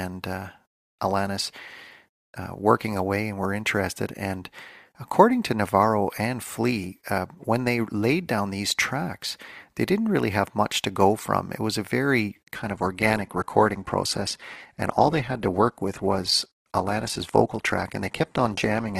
and uh, Alanis uh, working away and were interested. And According to Navarro and Flea, uh, when they laid down these tracks, they didn't really have much to go from. It was a very kind of organic recording process, and all they had to work with was Alanis's vocal track, and they kept on jamming